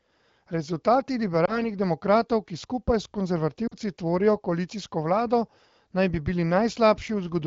Rezultati liberalnih demokratov, ki skupaj s konservativci tvorijo koalicijsko vlado, naj bi bili najslabši v